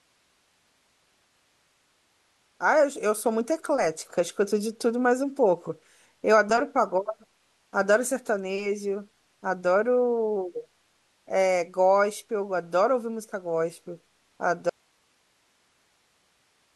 ah, eu, eu sou muito eclética, escuto de tudo mais um pouco. Eu adoro pagode, adoro sertanejo, adoro é, gospel, adoro ouvir música gospel,